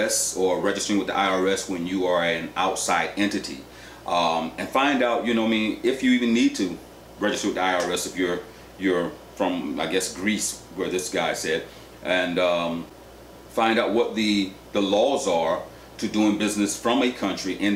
or registering with the IRS when you are an outside entity. Um, and find out, you know I mean, if you even need to register with the IRS if you're, you're from, I guess, Greece, where this guy said, and um, find out what the, the laws are to doing business from a country in